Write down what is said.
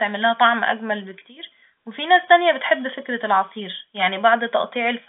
تعملها طعم أجمل بكتير ، وفي ناس تانية بتحب فكرة العصير ، يعني بعد تقطيع